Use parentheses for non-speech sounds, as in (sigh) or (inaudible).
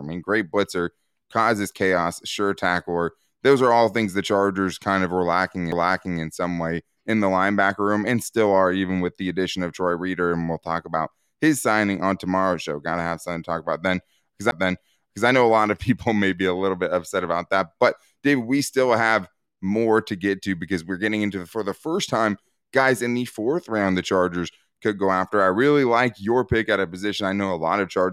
I mean, great blitzer, causes chaos, sure tackler. Those are all things the Chargers kind of were lacking in some way in the linebacker room and still are, even with the addition of Troy Reeder. And we'll talk about his signing on tomorrow's show. Got to have something to talk about then because I know a lot of (laughs) people may be a little bit upset about that. But David, we still have more to get to because we're getting into for the first time guys in the fourth round the Chargers could go after. I really like your pick at a position I know a lot of Charger